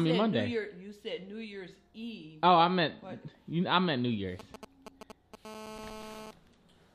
mean Monday. New Year, you said New Year's Eve. Oh, I meant You, I meant New Year's.